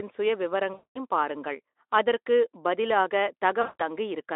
சுயவிவரங்களையும் பாருங்கள். அதற்கு பதிலாக தகவல் அங்கு